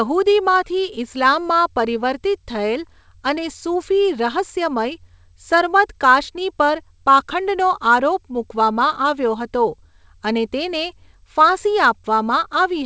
યહૂદીમાંથી ઇસ્લામમાં પરિવર્તિત થયેલ અને સૂફી રહસ્યમય, સરમદ કાશની પર પાખંડનો આરોપ મૂકવામાં આવ્યો હતો અને તેને ફાંસી આપવામાં આવી